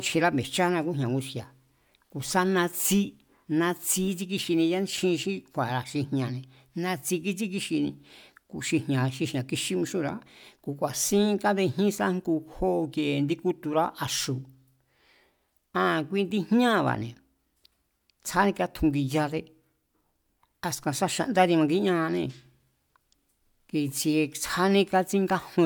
kúáchjenrá mi̱e̱jchána ngújña̱ nguski̱a̱, ku̱ sá natsí, natsi ítsíkíxini yanchji xí kju̱a̱ra̱ xi jña̱ne̱, natsi kítsíkíxini. Ku̱ xi jña̱ kixí mixúnra̱á, ku̱ ku̱a̱sín kábejín sá ngu jó ikiee ndí kúturá axu̱, a an kui indi jñáa̱ba̱ne̱, tsjádé kátungiyádé, askan sá xandá timakíñáanée̱, tsjádé kátsíngájundé